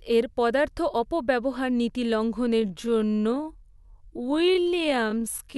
পদার্থ অপব্যবহার নীতি লঙ্ঘনের জন্য, উইলিয়ামসকে